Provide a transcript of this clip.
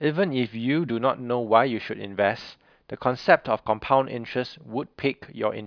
even if you do not know why you should invest the concept of compound interest would pique your